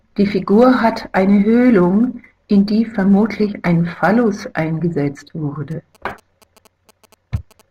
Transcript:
Die Figur hat eine Höhlung, in die vermutlich ein Phallus eingesetzt wurde.